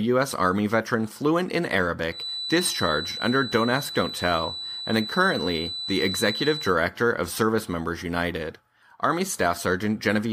U.S. Army veteran fluent in Arabic, discharged under Don't Ask, Don't Tell, and currently the executive director of Service Members United. Army Staff Sergeant Genevieve